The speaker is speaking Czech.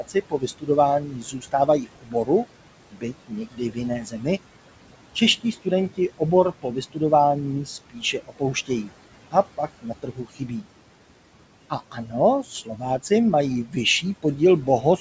po vystudování zůstávají v oboru, byť někdy v jiné zemi, čeští studenti obor po vystudování spíše opouštějí a pak na trhu chybí. A ano, Slováci mají vyšší podíl bohoslovců